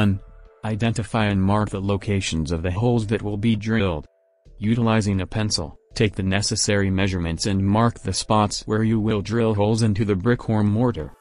Identify and mark the locations of the holes that will be drilled. Utilizing a pencil, take the necessary measurements and mark the spots where you will drill holes into the brick or mortar.